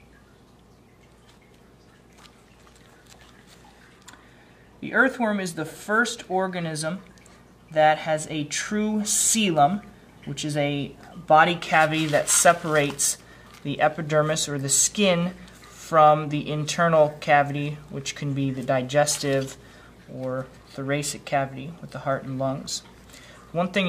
The earthworm is the first organism that has a true coelom, which is a body cavity that separates the epidermis or the skin from the internal cavity, which can be the digestive or thoracic cavity with the heart and lungs. One thing